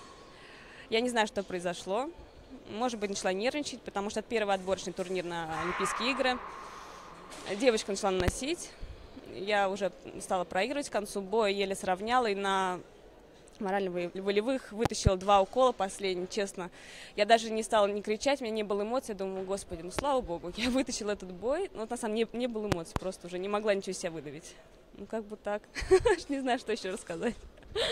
я не знаю, что произошло. Может быть, начала нервничать, потому что это первый отборочный турнир на Олимпийские игры. Девочка начала наносить, я уже стала проигрывать к концу боя, еле сравняла, и на морально-волевых, вытащила два укола последних, честно. Я даже не стала не кричать, у меня не было эмоций, я думала, господи, ну слава богу, я вытащила этот бой. Но ну, на самом деле не, не было эмоций, просто уже не могла ничего себя выдавить. Ну как бы так, не знаю, что еще рассказать.